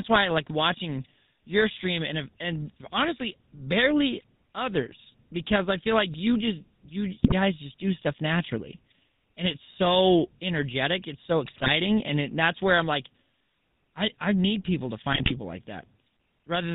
why I like watching your stream and and honestly barely others because I feel like you just you guys just do stuff naturally, and it's so energetic, it's so exciting, and it, that's where I'm like, I I need people to find people like that, rather